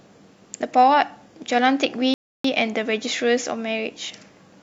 The Pod Jalan Teck Kee and of Marriage